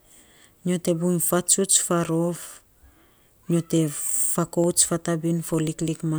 Nyo te buiny fatsuts farof, nyo te fakouts faarof fo liklik